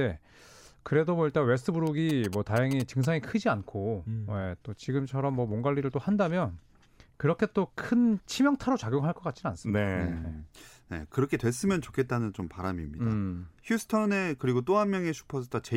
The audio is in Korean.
그래도 뭐 일단 웨스브룩이 트뭐 다행히 증상이 크지 않고 음. 예, 또 지금처럼 뭐 몸 관리를 또 한다면 그렇게 또 큰 치명타로 작용할 것 같지는 않습니다. 네. 네. 네. 그렇게 됐으면 좋겠다는 좀 바람입니다. 음. 휴스턴에 그리고 또 한 명의 슈퍼스타